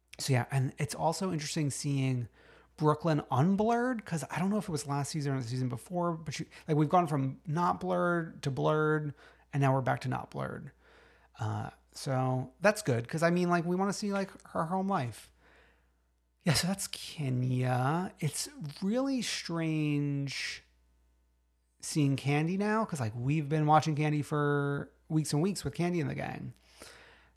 so yeah and it's also interesting seeing Brooklyn unblurred because I don't know if it was last season or the season before, but she, like we've gone from not blurred to blurred, and now we're back to not blurred. Uh, so that's good because I mean, like, we want to see like her home life. Yeah, so that's Kenya. It's really strange seeing Kandi now because like we've been watching Kandi for weeks and weeks with Kandi and the gang.